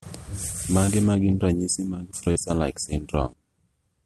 Mage magin ranyisi mag Fraser like syndrome